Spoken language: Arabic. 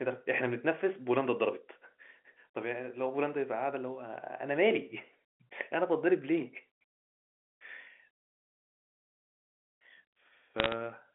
ده؟ إحنا بنتنفس بولندا اتضربت طب يعني لو بولندا يبقى قاعدة اللي هو آه، أنا مالي أنا بتضرب ليه؟